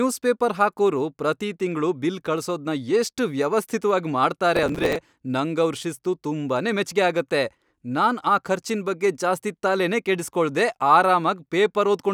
News paper ಹಾಕೋರು ಪ್ರತೀ ತಿಂಗ್ಳು ಬಿಲ್ ಕಳ್ಸೋದ್ನ ಎಷ್ಟ್ ವ್ಯವಸ್ಥಿತ್ವಾಗ್ ಮಾಡ್ತಾರೆ ಅಂದ್ರೆ ನಂಗವ್ರ್ ಶಿಸ್ತು ತುಂಬಾನೇ ಮೆಚ್ಗೆ ಆಗತ್ತೆ. ನಾನ್ ಆ ಖರ್ಚಿನ್ ಬಗ್ಗೆ ಜಾಸ್ತಿ ತಲೆನೇ ಕೆಡಿಸ್ಕೊಳ್ದೇ ಆರಾಮಾಗ್ ಪೇಪರ್